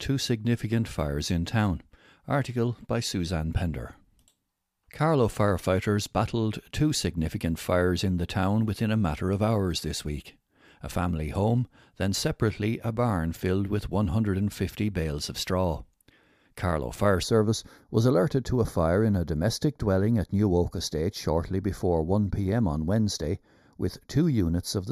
two significant fires in town. Article by Suzanne Pender. Carlow firefighters battled two significant fires in the town within a matter of hours this week a family home, then separately a barn filled with 150 bales of straw. Carlow Fire Service was alerted to a fire in a domestic dwelling at New Oak Estate shortly before 1 pm on Wednesday, with two units of the